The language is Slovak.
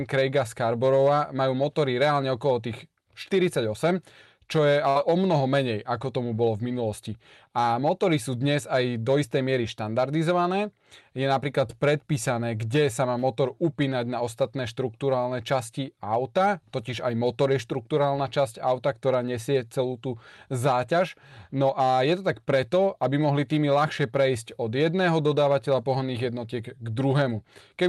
Craiga Scarborova majú motory reálne okolo tých 48 čo je ale o mnoho menej, ako tomu bolo v minulosti. A motory sú dnes aj do istej miery štandardizované. Je napríklad predpísané, kde sa má motor upínať na ostatné štruktúrálne časti auta, totiž aj motor je štruktúrálna časť auta, ktorá nesie celú tú záťaž. No a je to tak preto, aby mohli tými ľahšie prejsť od jedného dodávateľa pohonných jednotiek k druhému. Keby